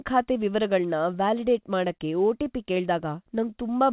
ಖಾತೆ ವಿವರಗಳ್ನ ವ್ಯಾಲಿಡೇಟ್ ಮಾಡಕ್ಕೆ ಒ.ಟಿ.ಪಿ. ಕೇಳ್ದಾಗ ನಂಗ್ ತುಂಬಾ